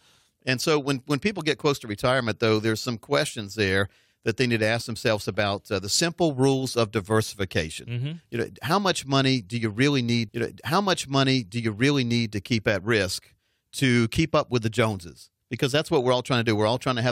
And so when when people get close to retirement, though, there's some questions there that they need to ask themselves about uh, the simple rules of diversification. Mm-hmm. You know, how much money do you really need to keep at risk to keep up with the Joneses? Because that's what we're all trying to do. We're all trying to have